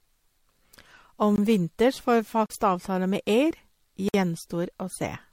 Om Winters får fast avtale med Ayr, gjenstår å se.